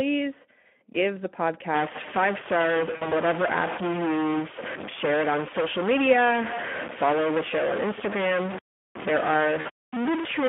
please give the podcast five stars on whatever app you use, share it on social media, follow the show on Instagram. There are literally